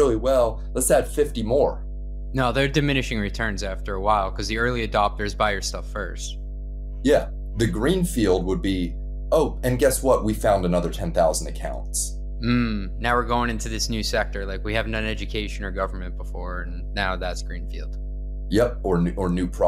really well. Let's add 50 more. No, they're diminishing returns after a while because the early adopters buy your stuff first. Yeah. The green field would be, oh, and guess what? We found another 10,000 accounts. Mm, now we're going into this new sector. Like we haven't done education or government before, and now that's greenfield. Yep, or or new